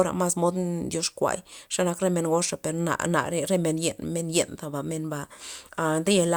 mas mod ndyoxkuay xanak re men goxa per na- nare re men yena men yenzaba men anta nde